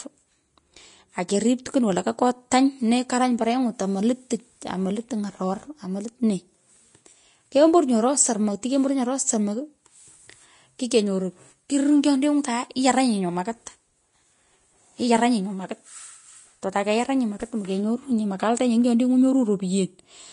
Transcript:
akerip tukwn walaka nyo tany, nee kurunyi, parency'u tomo lut tich amolot ng’oror, amelut nee kembur nyu aroo sormo tini ke mboronyi aroo somok kikenyoru kirir nyiyondengu atae, iyaranyi nyu makit. iyuaranyi nyo makit, ta keyaranyi, makit mokenyerunye makaltenyinye ny’uyondeng’u nyorunyi ropyen